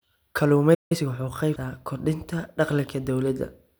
Kalluumaysigu waxa uu ka qayb qaataa kordhinta dakhliga dawladda.